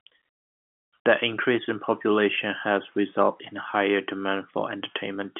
The increase in population has resulted in higher demand for entertainment